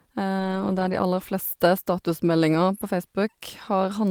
Og det de aller fleste statusmeldinger på Facebook har